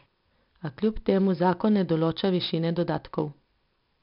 A kljub temu zakon ne določa višine dodatkov.